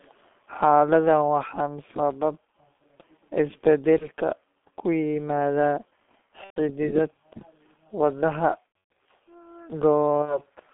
Xaaladdan waxaa sababa isbeddellada ku yimaada hidda-wadaha GORAB.